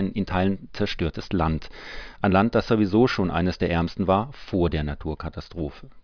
ein in Teilen zerstörtes Land. Ein Land, das sowieso schon eines der ärmsten war vor der Naturkatastrophe.